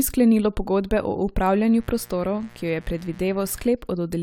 sklenilo pogodbe o upravljanju prostorov, ki jo je predvideval sklep o